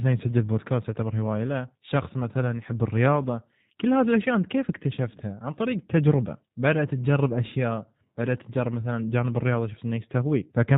مثلا يسجل بودكاست يعتبر هوايه لا شخص مثلا يحب الرياضه كل هذه الاشياء انت كيف اكتشفتها عن طريق تجربه بدات تجرب اشياء بدأت تجرب مثلا جانب الرياضة شفت انه يستهويك